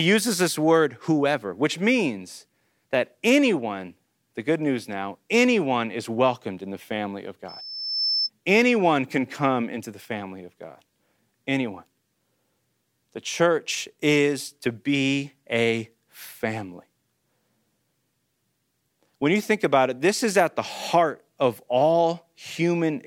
uses this word, whoever, which means that anyone, the good news now, anyone is welcomed in the family of God. Anyone can come into the family of God. Anyone. The church is to be a family when you think about it, this is at the heart of all human